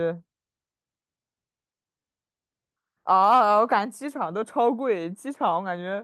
啊？啊我感觉机场都超贵，机场我感觉